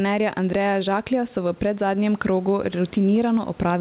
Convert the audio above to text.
trenerja Andreja Žaklja so v predzadnjem krogu rutinirano opravili